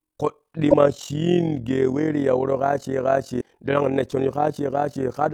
koɗɗi ma sheen gee wee ti ya woro ka she ka shee darang nershaju ka she ka shee kra